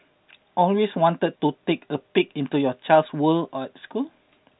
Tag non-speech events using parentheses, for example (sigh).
(noise) always wanted to take a peek into your child's world at school